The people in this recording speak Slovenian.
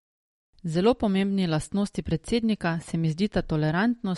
Zelo pomembni lastnosti predsednika se mi zdita tolerantnost